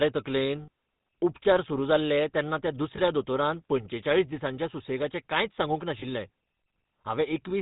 रे तकलेन? उपचार सुरू जाल्ले तेन्ना त्या दुसऱ्या दोतोरान पंचेचाळीस दिसांच्या सुसेगाचें कांयच सांगूंक नाशिल्लें. हांवें एकवीस